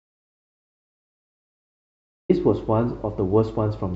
this was ones of the worst ones from